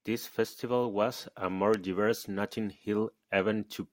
This festival was a more diverse Notting Hill event to